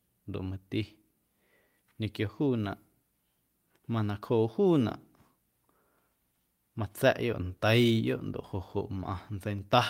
ndoꞌ mati ñequio juunaꞌ manacjooꞌ juunaꞌ matsa̱ꞌyoꞌ ndeiiꞌyoꞌ ndoꞌ joꞌ joꞌ mꞌaⁿ ntseindayoꞌ